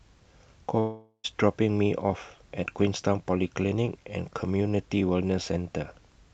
Korbin dropping Me off At Queenstown Polyclinic and Community Wellness Centre